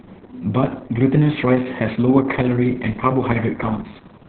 but glutinous rice has lower calorie and carbohydrate counts